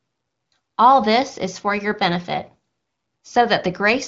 All this is for your benefit, so that the grace